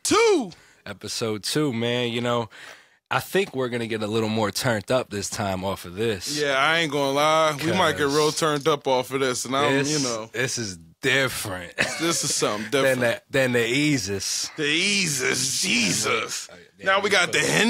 two episode two, man. You know, I think we're gonna get a little more turned up this time off of this. Yeah, I ain't gonna lie. We might get real turned up off of this, and I'm, this, you know, this is different. This is something different than the than the Easus. Jesus. Oh, yeah, now we got the hen